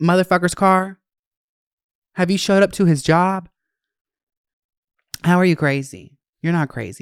motherfucker's car? Have you showed up to his job? How are you crazy? You're not crazy,